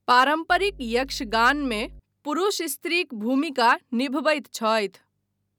पारम्परिक यक्षगानमे पुरुष स्त्रीक भूमिका निभबैत छथि।